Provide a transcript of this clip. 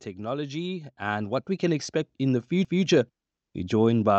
technology and what we can expect in the future, we're joined